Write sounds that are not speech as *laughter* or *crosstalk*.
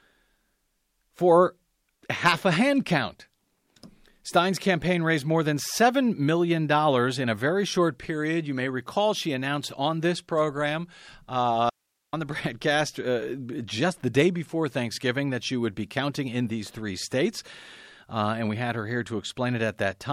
for half a hand count. Stein's campaign raised more than $7 million in a very short period. You may recall she announced on this program, uh, on the *laughs* BradCast, uh, just the day before Thanksgiving, that she would be counting in these three states. Uh, and we had her here to explain it at that